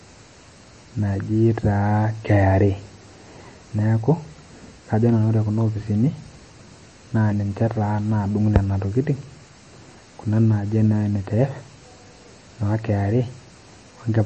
naji ta kra neaku ore kuna opisini kuna naji nhif no kra